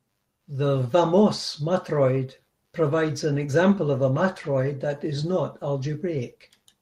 The Vámos matroid provides an example of a matroid that is not algebraic.